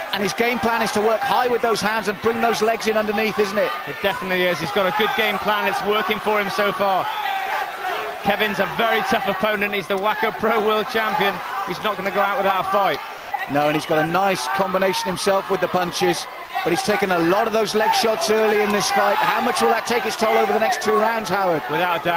and his game plan is to work high with those hands and bring those legs in underneath, isn't it? It definitely is. He's got a good game plan. It's working for him so far. Kevin's a very tough opponent. He's the WAKO Pro World Champion. He's not going to go out without a fight. No, and he's got a nice combination himself with the punches, but he's taken a lot of those leg shots early in this fight. How much will that take its toll over the next two rounds, Howard? Without a